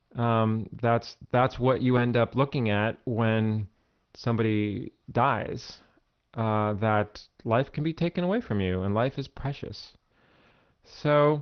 um, that's that's what you end up looking at when somebody dies. Uh, that life can be taken away from you, and life is precious. So,